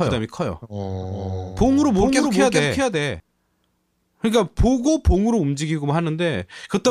부담이 커요. 어. 봉으로 뭘 계속 해야 돼. 그러니까 보고 봉으로 움직이고 뭐 하는데 그렇다고